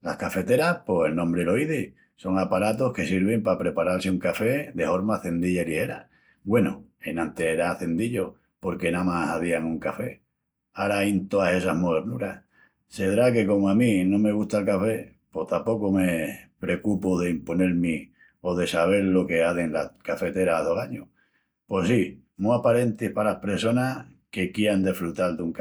Las cafeteras pos el nombri lo izi. Son aparatus que sirvin pa preparal-si un café de horma cenzilla i ligera. Güenu, enantis era cenzillu porque namás hazían un café, ara ain toas essas moernuras. Sedrá que comu a mí no me gusta el café pos tapocu me precupu d'imponel-mi o de sabel lo que hazin las cafeteras d'ogañu. Pos sí, mu aparentis palas pressonas que quian desfrutal dun